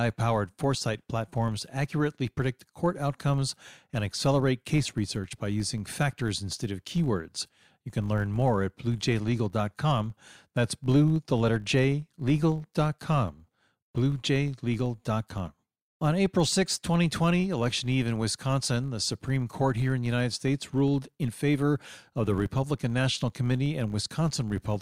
powered foresight platforms accurately predict court outcomes and accelerate case research by using factors instead of keywords. You can learn more at bluejlegal.com. That's blue, the letter J, legal.com. bluejlegal.com. On April 6, 2020, election eve in Wisconsin, the Supreme Court here in the United States ruled in favor of the Republican National Committee and Wisconsin